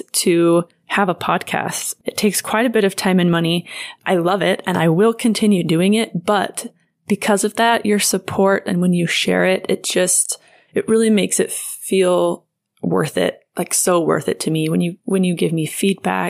to have a podcast. It takes quite a bit of time and money. I love it and I will continue doing it, but because of that, your support and when you share it, it just, it really makes it feel worth it like so worth it to me when you when you give me feedback